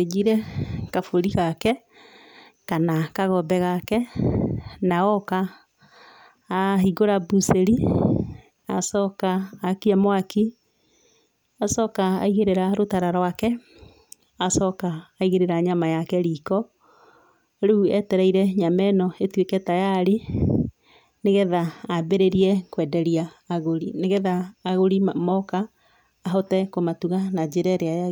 ũthĩnjĩre gabũri gake kana kagombe gake na oka ahingũra bucheri, acoka akia mwaki, acoka aĩgĩrira rũtara rwake na acoka aĩgĩrĩra nyama yake riko. Reu etereire nyama ĩno ĩtũĩke tayarĩ nĩ getha ambĩrĩrie kwenderia agũri. Nĩ getha agũri moka ahote kũmatuga na njĩra ĩrĩa